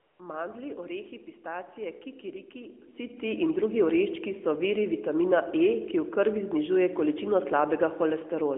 Mandlji, orehi, pistacije, kikiriki, vsi ti in drugi oreščki so viri vitamina E, ki v krvi znižuje količino slabega holesterola.